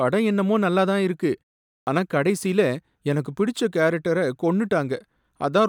படம் என்னமோ நல்லா தான் இருக்கு, ஆனா கடைசில எனக்கு பிடிச்ச கேரக்டர கொன்னுட்டாங்க, அதான்